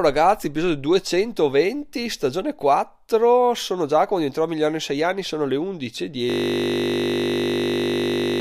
ragazzi, episodio 220, stagione 4, sono Giacomo, diventerò a milione in 6 anni, sono le 11.10